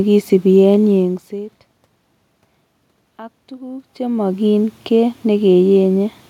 negisipi en yengset. Ag tuguk che mokin ke ne ke yenye.